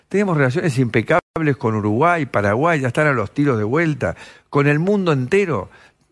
Tenemos relaciones impecables con Uruguay, Paraguay, ya están a los tiros de vuelta, con el mundo entero.